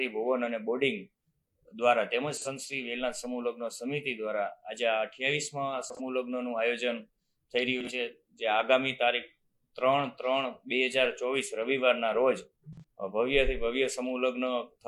ભુવન અને બોર્ડિંગ દ્વારા તેમજ સંત શ્રી વેલનાથ સમૂહ લગ્ન સમિતિ દ્વારા આજે આ અઠ્યાવીસમાં સમૂહ લગ્નનું આયોજન થઈ રહ્યું છે જે આગામી તારીખ ત્રણ ત્રણ બે હજાર ચોવીસ રવિવારના રોજ ભવ્યથી ભવ્ય સમૂહ લગ્ન